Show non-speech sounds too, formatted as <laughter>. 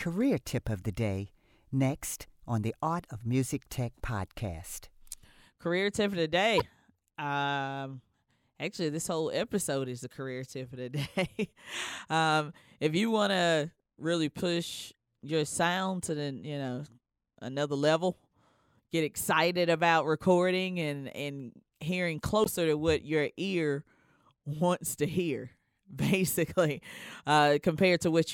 career tip of the day, next on the Art of Music Tech podcast. Career tip of the day. Um actually, this whole episode is the career tip of the <laughs> day. um, if you want to really push your sound to the, you know, another level, get excited about recording and, and hearing closer to what your ear wants to hear <laughs> basically uh, compared to what